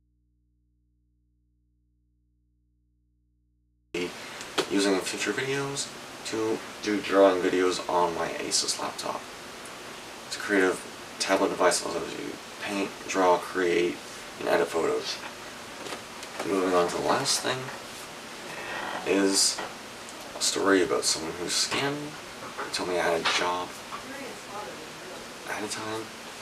be using in future videos to do drawing videos on my Asus laptop. It's a creative tablet device that allows you to paint, draw, create, and edit photos. Moving on to the last thing is a story about someone who scammed and told me I had a job ahead of time